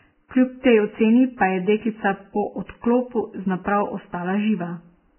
Kljub tej oceni pa je deklica po odklopu z naprav ostala živa.